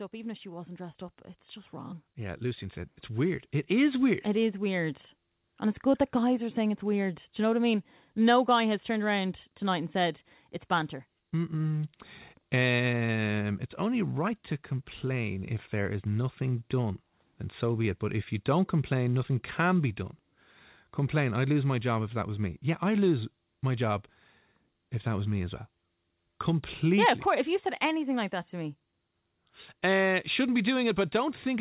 up, even if she wasn't dressed up, it's just wrong. Yeah, Lucian said, it's weird. It is weird. It is weird. And it's good that guys are saying it's weird. Do you know what I mean? No guy has turned around tonight and said it's banter. Mm-mm. Um, it's only right to complain if there is nothing done, and so be it. But if you don't complain, nothing can be done. Complain, I'd lose my job if that was me. Yeah, I'd lose my job if that was me as well. Completely. Yeah, of course. If you said anything like that to me, uh, shouldn't be doing it, but don't think